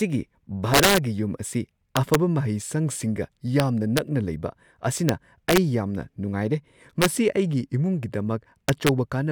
ꯚꯔꯥꯒꯤ ꯌꯨꯝ ꯑꯁꯤ ꯑꯐꯕ ꯃꯍꯩꯁꯪꯁꯤꯡꯒ ꯌꯥꯝꯅ ꯅꯛꯅ ꯂꯩꯕ ꯑꯁꯤꯅ ꯑꯩ ꯌꯥꯝꯅ ꯅꯨꯡꯉꯥꯏꯔꯦ꯫ ꯃꯁꯤ ꯑꯩꯒꯤ ꯏꯃꯨꯡꯒꯤꯗꯃꯛ ꯑꯆꯧꯕ ꯀꯥꯟꯅꯕ